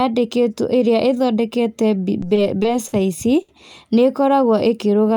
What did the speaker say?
yandĩkĩtwo ĩrĩa ĩthondekete mbi mbe mbeca ici, nĩkoragwo ĩkĩrũgamĩrĩra